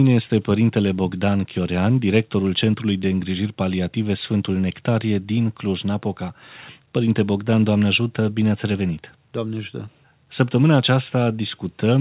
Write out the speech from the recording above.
mine este părintele Bogdan Chiorean, directorul Centrului de Îngrijiri Paliative Sfântul Nectarie din Cluj-Napoca. Părinte Bogdan, Doamne ajută, bine ați revenit! Doamne ajută! Săptămâna aceasta discutăm